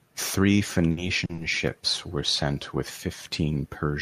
Three Phoenician ships were sent with fifteen Persian